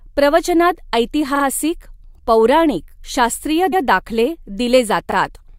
प्रवचनात ऎतीहासीक, पौराणीक, शास्त्रीय दाखले दिले जातात.